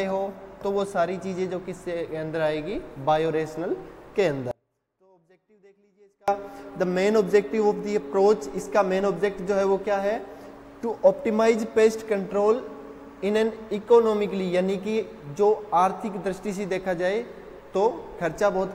हो तो वो सारी चीज़ें जो किसके अंदर आएगी बायोरेशनल के अंदर इसका the main objective of the approach इसका मेन ऑब्जेक्ट जो है वो क्या है to optimise pest control in an economically यानी कि जो आर्थिक दृष्टि से देखा जाए तो खर्चा बहुत